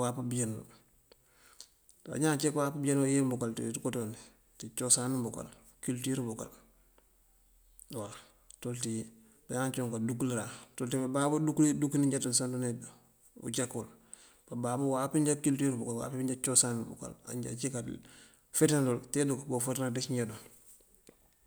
wáap bëyeenul. Bañaan cí këwáap iyeen bëkal ţí ţëko ţondí ţí cosan bukal kultur bukal waw. Tulţí bañaan cúun kadúkëlër ţulţí bábabú dukëna njá ţuŋ sá dune ucak wul. Bábabú wáap njá kultur bakal wáap cosan bukal anjá cíká feţanul te dul bofaţ na dicí njá duŋ.